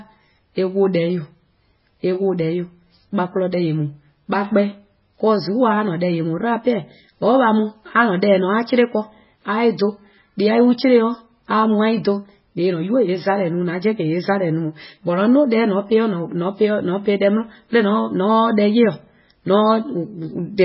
eh 'wluh deh-' 'weh 'o, eh 'wluh-' 'weh 'o a kpon deh :yeh :daa-dih a kpa-eh' 'de :zuku' a 'ye 'deh-:beh 'peh-ih 'de'bli :zuku' :oror' a mu a-a' deh a 'chle-a ken-dih a 'ye-eh dhen, deh a 'chle-dih-a a 'ye-ih dhen. :yee' :an 'nynuu: 'mona:-a no-uh, :yee' :an 'jeh 'mona:-a no on. :mor :on 'duo: deh-' :on ppo-eh